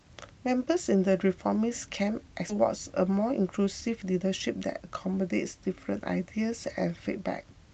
members in the reformist camp towards a more inclusive leadership that accommodates different ideas and feedback